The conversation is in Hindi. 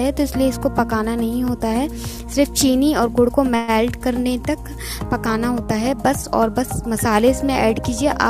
है तो इसलिए इसको पकाना नहीं होता है सिर्फ चीनी चीनी और गुड़ को मेल्ट करने तक पकाना होता है बस और बस मसाले इसमें ऐड कीजिए